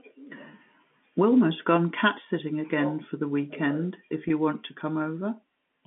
Wilma’s gone cat sitting again for the weekend if you want to come over.